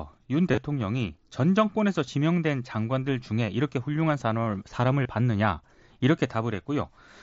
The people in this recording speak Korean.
윤 대통령이 전 정권에서 지명된 장관들 중에 이렇게 훌륭한 사람을, 사람을 받느냐 이렇게 답을 했고요.